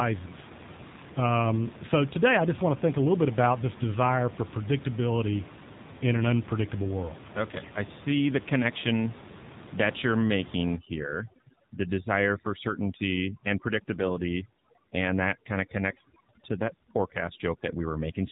surprises. Um, so today, I just want to think a little bit about this desire for predictability in an unpredictable world. Okay, I see the connection that you're making here the desire for certainty and predictability, and that kind of connects to that forecast joke that we were making. So,